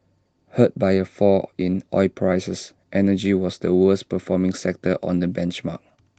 hurt by A fall in oil prices energy was the worst performing sector on the benchmark